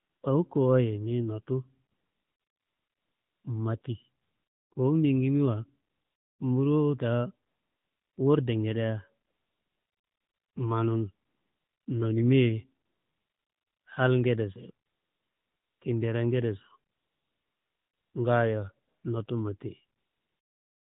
awo kawoye niyi nottu matti. Kowu migimiwa mburo daa wurdengedea manun nonimiye, halngedeso kinderongedeso ngaayo notu matti.